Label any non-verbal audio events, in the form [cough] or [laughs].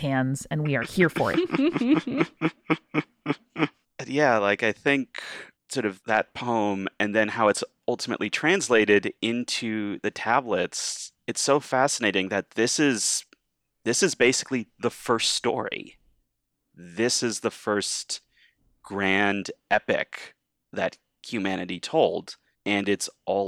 hands, and we are here for it. [laughs] yeah, like I think sort of that poem and then how it's ultimately translated into the tablets, it's so fascinating that this is this is basically the first story. This is the first grand epic that humanity told, and it's all